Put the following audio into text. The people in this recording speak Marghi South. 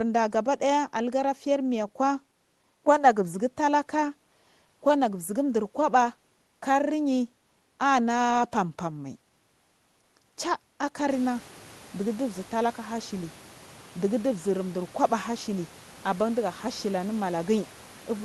lirda gabiɗaya aariga fermayakwa kunagu zigu talaka konagu zigirchir kwaba karyianafaru fammai chea kama duth du zirtalaka ashili digudu. Dur zirku abe hashili abamdige ha shili anumadagi uftu